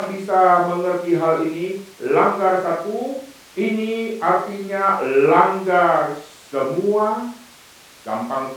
bisa mengerti hal ini? Langgar satu, ini artinya langgar semua gampang